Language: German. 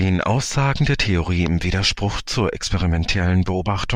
Aussagen der Theorie im Widerspruch zur experimentellen Beobachtung,